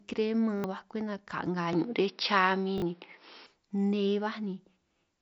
krema baj kwenta ka'nga' ñun' riñan cha min ni, nne ba nin